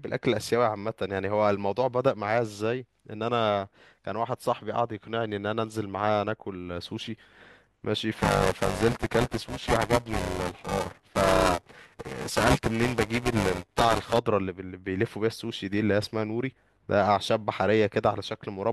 الاكل الاسيوي عامه يعني هو الموضوع بدأ معايا ازاي ان انا كان واحد صاحبي قعد يقنعني ان انا انزل معاه ناكل سوشي ماشي ف... فنزلت كلت سوشي عجبني ال- الحوار فسألت منين بجيب ال- ال- بتاع الخضرة اللي بال- بيلفوا بيها السوشي دي اللي هي اسمها نوري ده أعشاب بحرية كده على شكل مربع